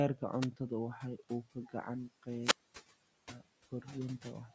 cuntadu waxa uu gacan ka kordhinta wax